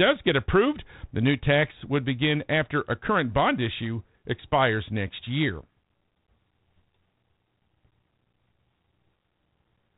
does get approved, the new tax would begin after a current bond issue expires next year.